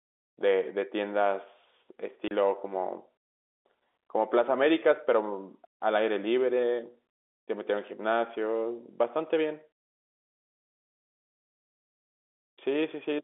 de, de tiendas estilo como, como Plaza Américas, pero al aire libre, te metieron gimnasio, bastante bien. Sí, sí, sí,